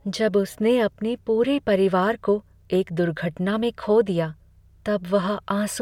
जब उसने अपने पूरे परिवार को एक दुर्घटना में खो दिया तब वह आँसुओं